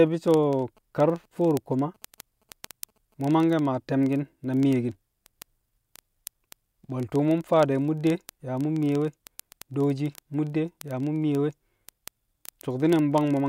nke̱e̱bi̱ so̱ kar fo̱o̱r koma mu̱ mangke̱ maa temki̱n na miyekin, bo̱l tṵṵ mu̱ mfaa dẹ mu̱ de yaa mu̱ miyewe, dooshi mu̱ de yaa mu̱ miyewe. So̱kti̱ne̱ mbwang mu̱